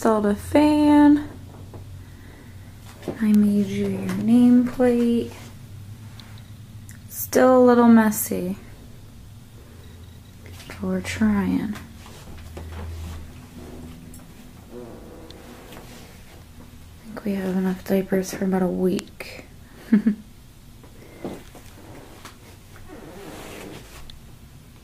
installed a fan. I made you your nameplate. Still a little messy. But we're trying. I think we have enough diapers for about a week.